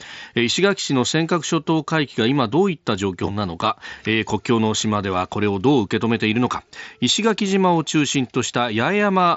石垣市の尖閣諸島海域が今どういった状況なのか、国境の島ではこれをどう受け止めているのか、石垣島を中心とした八重